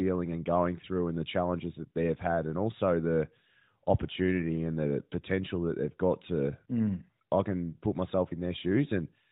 feeling and going through, and the challenges that they've had, and also the opportunity and the potential that they've got to. Mm. I can put myself in their shoes and